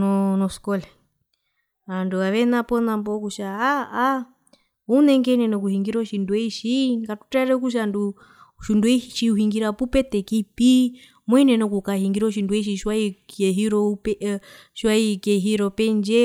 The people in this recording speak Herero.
no skole ovanduavena pona mbo kutja aaa oune ngenena okuhingira otjindoitji akutarewa kutja otjindweitji uhungira pupetekipii moenene okukahingira otjindweitji tjiwai kehi ro pe tjiwai kehi ropendjee